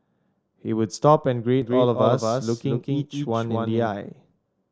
he would stop and greet all of us looking each one in the eye